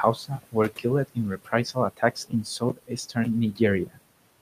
Hausa were killed in reprisal attacks in south-eastern Nigeria.